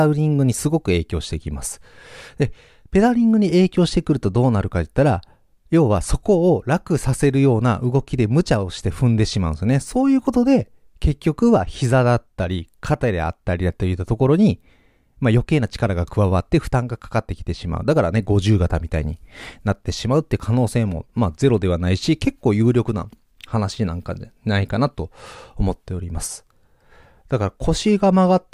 リングにすごく影響してきます。で、ペダリングに影響してくるとどうなるかって言ったら、要はそこを楽させるような動きで無茶をして踏んでしまうんですよね。そういうことで、結局は膝だったり、肩であったりだといったところに、まあ、余計な力が加わって負担がかかってきてしまう。だからね、50型みたいになってしまうって可能性も、まあゼロではないし、結構有力な話なんかでないかなと思っております。だから腰が曲がって